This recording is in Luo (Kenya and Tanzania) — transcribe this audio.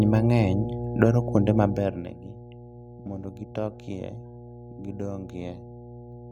mang'eny dwaro kuonde ma bernegi mondo gi tokie gidong'ie.